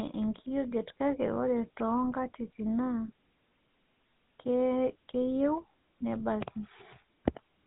enkiyioget kake ore too nkatitin naa keyieu nebaki.